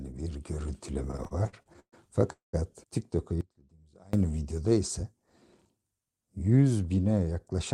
Yani bir görüntüleme var. Fakat TikTok'a aynı videoda ise 100 bine yaklaşan